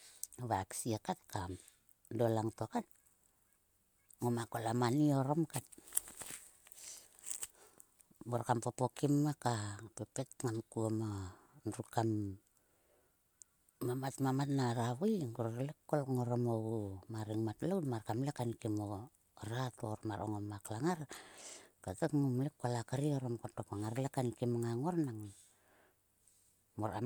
Va ksie ka do langto kat ngoma kol a mani orom kat. Mor kam popokim heka pepet ngam kuon ma druk kam mamat mamat nera vui ngrar le kol kol ngoram ogu ma rengmat lout mar kam le kaenkun o rat o ormar koma klang ngar. Kotok ngoma kol a kre orom kotok. Ngarle kaenkim ngang ngor nang mor kamle